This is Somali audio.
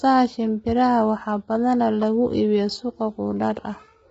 shinbiraha waxaa badanaa lagu bixiyaa suugo khudaar ah.